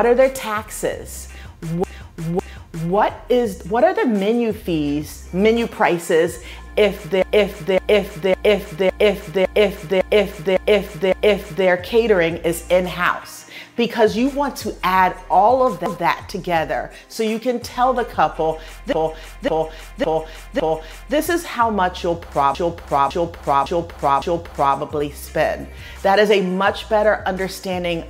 are their taxes, what is what are their menu fees, menu prices if their catering is in-house because you want to add all of that together so you can tell the couple this is how much you'll probably spend. That is a much better understanding